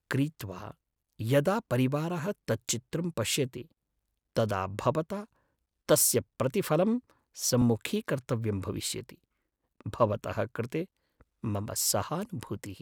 क्रीत्वा यदा परिवारः तच्चित्रं पश्यति तदा भवता तस्य प्रतिफलं सम्मुखीकर्तव्यं भविष्यति। भवतः कृते मम सहानुभूतिः